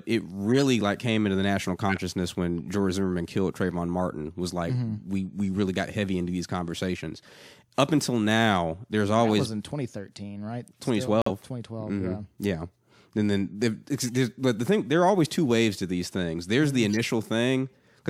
it really like came into the national consciousness when George Zimmerman killed Trayvon Martin was like mm-hmm. we we really got heavy into these conversations. Up until now, there's always that was in 2013, right? 2012. Still, 2012. Mm-hmm. Yeah. Yeah. And then there's, but the thing there are always two waves to these things. There's the mm-hmm. initial thing because